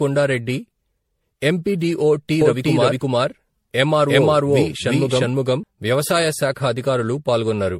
Kondareddy, ఎం.పి.డి.ఓ. టి.రవికుమార్, MRO. వి.షణ్ముగం, వ్యవసాయ శాఖ అధికారులు పాల్గొన్నారు.